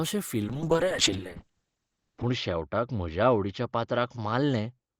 तशें फिल्म बरें आशिल्लें, पूण शेवटाक म्हज्या आवडीच्या पात्राक मारलें